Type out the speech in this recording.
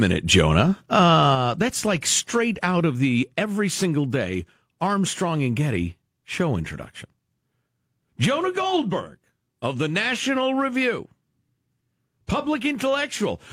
minute, Jonah. Uh, that's like straight out of the every single day Armstrong and Getty show introduction. Jonah Goldberg of the National Review, public intellectual,